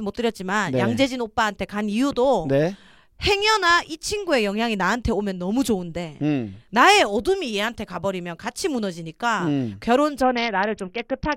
못 드렸지만 네. 양재진 오빠한테 간 이유도 네. 행여나 이 친구의 영향이 나한테 오면 너무 좋은데 음. 나의 어둠이 얘한테 가버리면 같이 무너지니까 음. 결혼 전에 나를 좀 깨끗하게